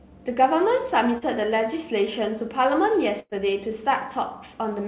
the government submitted the legislation to Parliament yesterday to start talks on the